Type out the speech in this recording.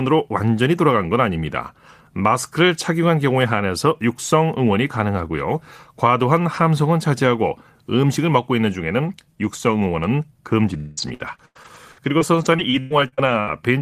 완전히 돌아간 건 아닙니다. 마스크를 착용한 경우에 한해서 육성 응원이 가능하고요. 과도한 함성은 차지하고 음식을 먹고 있는 중에는 육성 응원은 금지돼 있습니다. 그리고 선수단이 이동할 때나